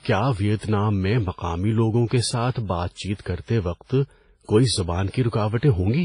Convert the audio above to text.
کیا ویتنام میں مقامی لوگوں کے ساتھ بات چیت کرتے وقت کوئی زبان کی رکاوٹیں ہوں گی؟